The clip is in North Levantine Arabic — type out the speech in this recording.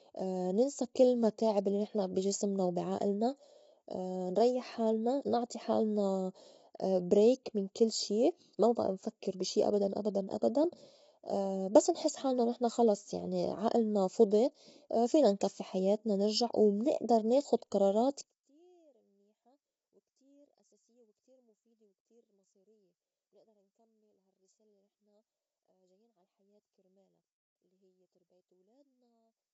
ننسى كل متاعب الّي نحن بي جسمنا وبي عئلنا، نريّح حالنا نعطي حالنا بريك من كل شي ما بئى نفكّر بي شي أبداً- أبداً- أبداً. بس نحس حالنا إنّو نحن خلص يعني عئلنا فُضي فينا نكفّي حياتنا نرجع. ومنئدر ناخُد قرارات كتير منيحة وكتير أساسيّة وكتير مُفيدة وكتير مصيريّة نئدر نكمّل هالرّسالة الّي نحن جاين عالحياة كرمالا الّي هيّ ترباية ولادنا،